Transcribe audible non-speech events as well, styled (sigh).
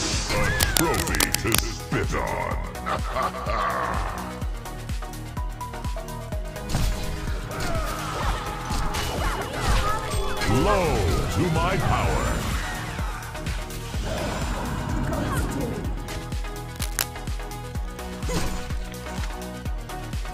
us. A trophy to spit on. (laughs) Low to my power.